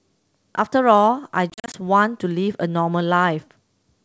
after all I just want to live a normal life